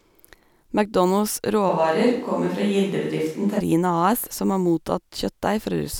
McDonalds råvarer kommer fra Gilde-bedriften Terina AS som har mottatt kjøttdeig fra